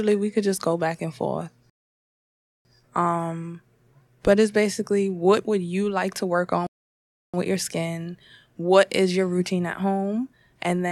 we could just go back and forth. Um, but it's basically what would you like to work on with your skin? what is your routine at home? And